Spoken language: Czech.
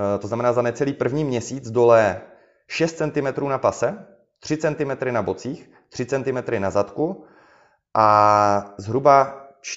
eh, to znamená za necelý první měsíc dole 6 cm na pase, 3 cm na bocích, 3 cm na zadku a zhruba